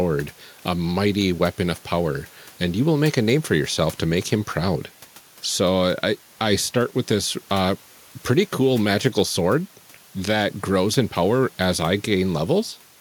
sword, a mighty weapon of power, and you will make a name for yourself to make him proud. So I, I start with this uh, pretty cool magical sword that grows in power as I gain levels.